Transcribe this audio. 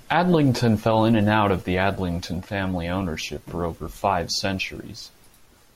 Adlington fell in and out of the Adlington family ownership for over five centuries.